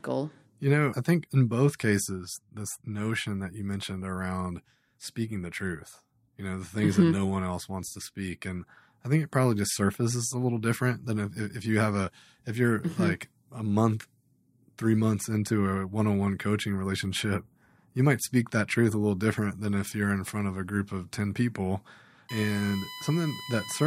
goal you know i think in both cases this notion that you mentioned around speaking the truth you know the things mm -hmm. that mm-hmm. no one else wants to speak and I think it probably just surfaces a little different than if, if you have a if you're mm-hmm. like a month, three months into a one-on-one coaching relationship. You might speak that truth a little different than if you're in front of a group of ten people. And something that